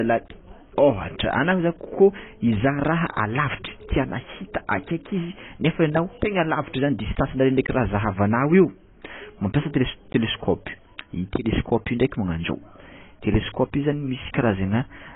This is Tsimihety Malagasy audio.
zany zala ôhatra anao zany koa hizaha raha alavitry tiànao hita akaiky nefa tena alavitra ndreky ny distance anao ndraiky raha zahavanao io mampiasa telesc- télescope io, télescope io ndraiky magnanzao télescope zany misy karazagna